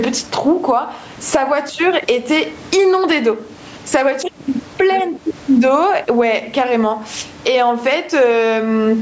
petit trou, quoi. Sa voiture était inondée d'eau. Sa voiture était pleine d'eau, ouais, carrément. Et en fait, euh,